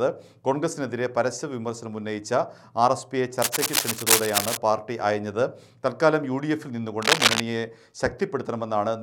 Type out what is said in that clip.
കോൺഗ്രസിനെതിരെ പരസ്യ വിമർശനം ഉന്നയിച്ച ആർ എസ് പിയെ ചർച്ചയ്ക്ക് ക്ഷണിച്ചതോടെയാണ് പാർട്ടി അയഞ്ഞത് തൽക്കാലം യു ഡി എഫിൽ നിന്നുകൊണ്ട് മുന്നണിയെ ശക്തിപ്പെടുത്തണമെന്നാണ്